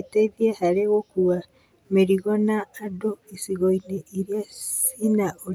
iteithie harĩ gũkua mĩrigo na andũ icigo-inĩ irĩa cina